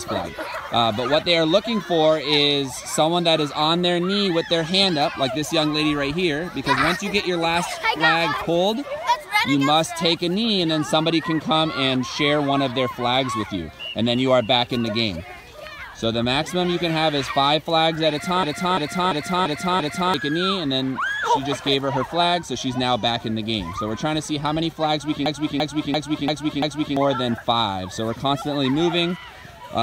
flag. Uh, but what they are looking for is someone that is on their knee with their hand up, like this young lady right here, because once you get your last flag pulled, you must take a knee, and then somebody can come and share one of their flags with you, and then you are back in the game. So the maximum you can have is five flags at a time, take a knee, and then she just gave her her flag, so she's now back in the game. So we're trying to see how many flags we can more than five. So we're constantly moving.